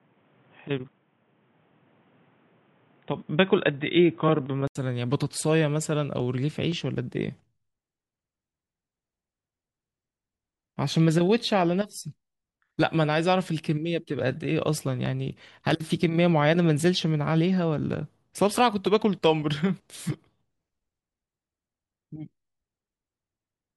حلو طب باكل قد ايه كارب مثلا يعني بطاطسايه مثلا او رغيف عيش ولا قد ايه عشان ما ازودش على نفسي لا ما انا عايز اعرف الكميه بتبقى قد ايه اصلا يعني هل في كميه معينه ما انزلش من عليها ولا اصل أنا بصراحه كنت باكل تمر